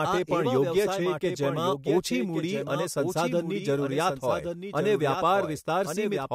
આ એવા વ્યવસાય માટે પણ યોગ્ય છે કે જેમાં ઓછી મૂડી અને સંસાધનની જરૂરીયાત હોય અને વ્યાપાર